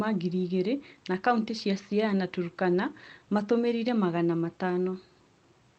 ngiri igĩre na kauntĩ cia Siaya na Turkana matũmĩrire Magana matano